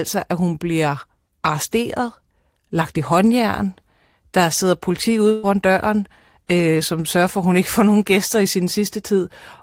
altså, at hun bliver arresteret, lagt i håndjern, der sidder politi ude foran døren, øh, som sørger for, at hun ikke får nogen gæster i sin sidste tid.